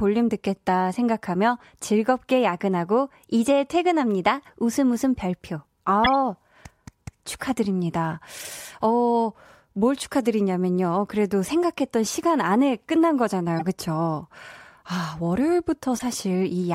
볼륨 듣겠다 생각하며 즐겁게 야근하고 이제 퇴근합니다. 웃음 웃음 별표. 아, 축하드립니다. 어, 뭘 축하드리냐면요. 그래도 생각했던 시간 안에 끝난 거잖아요. 그쵸? 아, 월요일부터 사실 이